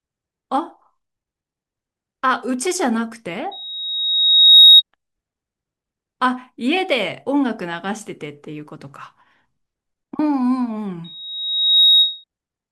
あ、あ、うちじゃなくてあ、家で音楽流しててっていうことか。うんうんうん。